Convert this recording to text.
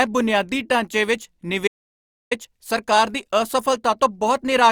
ਬੁਨਿਆਦੀ ਢਾਂਚੇ ਵਿੱਚ ਨਿਵੇਸ਼ ਵਿੱਚ ਸਰਕਾਰ ਦੀ ਅਸਫ਼ਲਤਾ ਤੋਂ ਬਹੁਤ ਨਿਰਾਸ਼